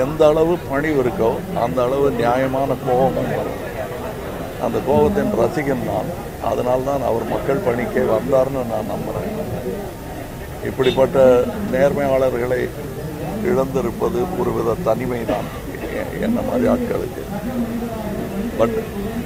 எந்த அளவு பணி இருக்கோ அந்த அளவு நியாயமான கோபமும் வரும் அந்த கோபத்தின் ரசிகன் நான் அதனால் தான் அவர் மக்கள் பணிக்கே வந்தார்னு நான் நம்புகிறேன் இப்படிப்பட்ட நேர்மையாளர்களை இழந்திருப்பது ஒருவித தனிமை தான் என்ன மாதிரி ஆட்களுக்கு பட்